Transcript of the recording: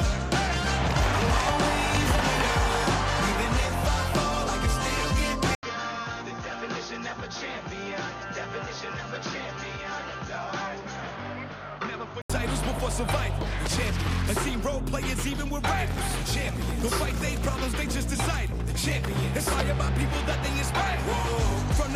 Definition of a champion. Definition of a champion. Lord. Never for titles, but for survival. Champion. I seen role players even with rifles. Champions. Don't fight they problems, they just decide them. Champion. Inspired by people that they inspire. Whoa. From